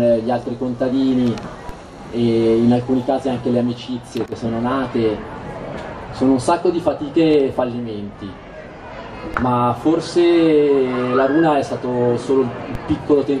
eh, gli altri contadini e in alcuni casi anche le amicizie che sono nate. Sono un sacco di fatiche e fallimenti, ma forse la Runa è stato solo un piccolo